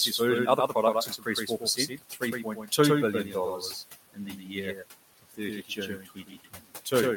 food and other products increased 4% to $3.2 billion in the year to 30 June 2022,